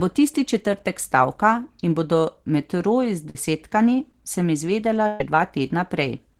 bo tisti četrtek stavka in bodo metroji zdesetkani, sem izvedela že dva tedna prej.